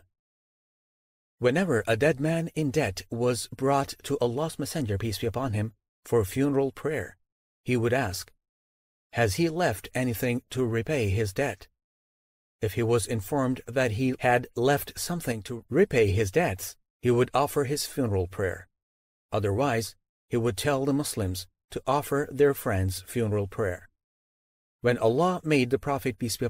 Whenever a dead man in debt was brought to Allah's Messenger, peace be upon him, for funeral prayer, he would ask, Has he left anything to repay his debt? If he was informed that he had left something to repay his debts, he would offer his funeral prayer. Otherwise, he would tell the Muslims to offer their friends funeral prayer. When Allah made the Prophet peace be